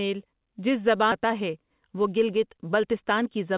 جس زبان گاتا ہے وہ گلگت بلتستان کی